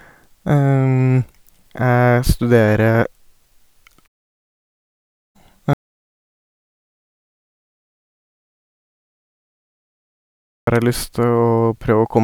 Jeg studerer har jeg lyst til å prøve å komme